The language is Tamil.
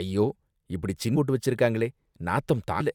ஐயோ! இப்படி சின்ன போட்டு வச்சுருக்காங்களே, நாத்தம் தாங்க முடியல